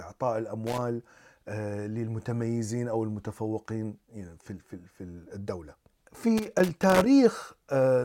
اعطاء الاموال آه، للمتميزين او المتفوقين يعني في في الدوله. في التاريخ